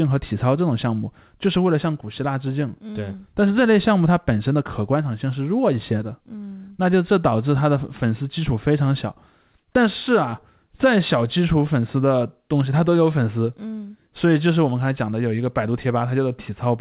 和体操这种项目，就是为了向古希腊致敬。对，但是这类项目它本身的可观赏性是弱一些的，嗯，那就这导致他的粉丝基础非常小。但是啊，再小基础粉丝的东西，他都有粉丝，嗯，所以就是我们刚才讲的有一个百度贴吧，它叫做体操